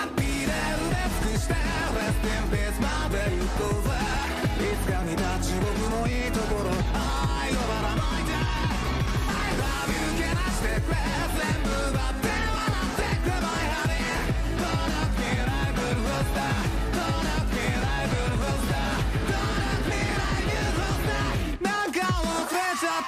ッピーで埋め尽くして Rest in peace まで行こうぜいつか見た地獄のいいところ愛のまラ